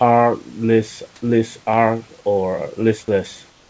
Arg-Lys, Lys-Arg, or Lys-Lys.